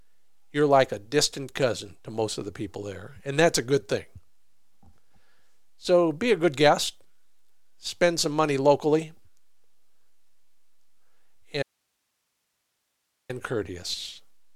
you're like a distant cousin to most of the people there, and that's a good thing. So be a good guest, spend some money locally, and and courteous,